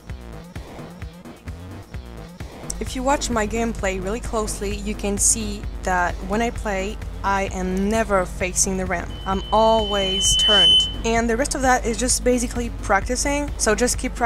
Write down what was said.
If you watch my gameplay really closely, you can see that when I play, I am never facing the ramp. I'm always turned. And the rest of that is just basically practicing. So just keep